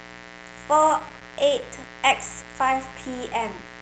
four eight X five P M